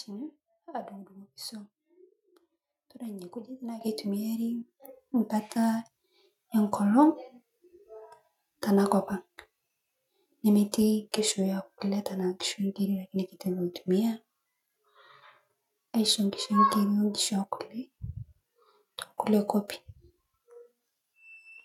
mashini aadung'oki iswam tadua nena kujit naa kitumiari embata enkolong' tena kop ang' aisho nkishu ekule tekulie kuapi.